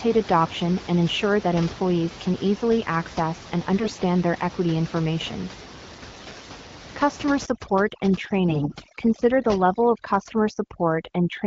adoption and ensure that employees can easily access and understand their equity information. Customer support and training consider the level of customer support and